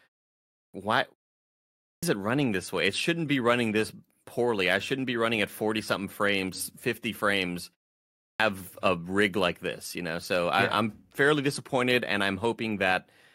why is it running this way? It shouldn't be running this poorly. I shouldn't be running at 40 something frames, 50 frames have a rig like this, you know. So yeah. I, I'm fairly disappointed and I'm hoping that